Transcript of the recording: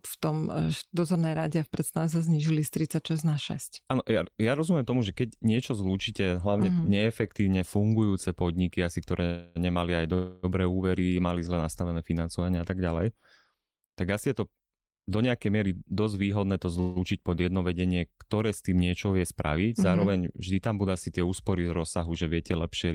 v tom uh, dozornej rade v predstave sa znižili z 36 na 6. Áno, ja, ja rozumiem tomu, že keď niečo zlúčite, hlavne mm neefektívne fungujúce podniky, asi ktoré nemali aj dobré úvery, mali zle nastavené financovanie a tak ďalej, tak asi je to do nejakej miery dosť výhodné to zlúčiť pod jedno vedenie, ktoré s tým niečo vie spraviť. Mhm. Zároveň mm-hmm. vždy tam budú asi tie úspory z rozsahu, že viete lepšie